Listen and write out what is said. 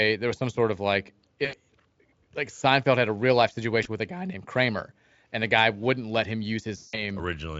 a there was some sort of like, it, like Seinfeld had a real life situation with a guy named Kramer, and the guy wouldn't let him use his name originally.